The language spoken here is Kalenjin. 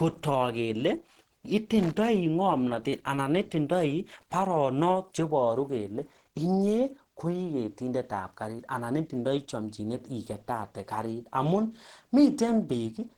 kotok kele itindoi ngomnotet Alan baronok cheiboru kele inye ko igetindet tab karit Alan itindoi chomjinet igetate karit amun miten bik